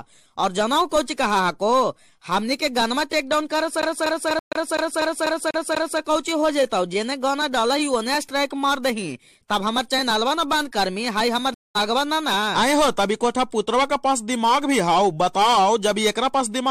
और जनाओ कौची कहा को हमने के गनमा टेक डाउन करे कौची हो जाता जेता जेने गाना डाला ही उन्हें स्ट्राइक मार दही तब हमार चैनलवा ना बंद करमी हाई हमार दिमागवा ना ना आए हो तभी कोठा पुत्रवा के पास दिमाग दिमाग भी हाउ बताओ जब एकरा पास दिमाग